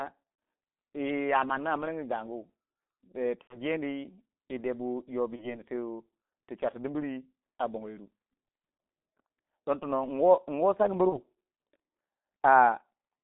yii ya manni a miringu gangu jeni yidebu yoh bu tu shwati dimri a bongo yirru don tono nwo sagu buri a